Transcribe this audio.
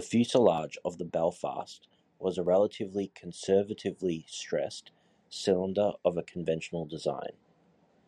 fuselage of the Belfast was a relatively conservatively-stressed cylinder of a conventional design.